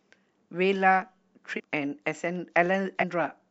Vela Tripp and Alessandra